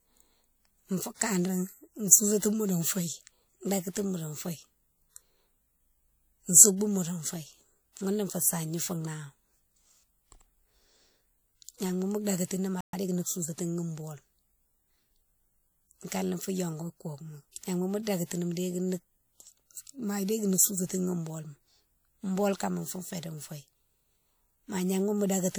fo kanréghi sousatima di fouye, dakatima di fouye, soubouma di fouye, ghounné fé sahigna fou nama. Gnama mo dakéni sousatini nbole, u'kané fou yongou kokouma, gnama mo dakatini dékini, ma dékini sousatini nbole, nbole kama fou fé di fouye, ma gnama mo dakatini